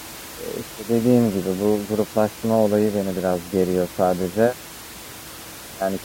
Ee, İşte dediğim gibi bu gruplaşma olayı beni biraz geriyor sadece. Yani